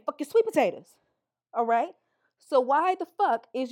fucking sweet potatoes. All right? So why the fuck is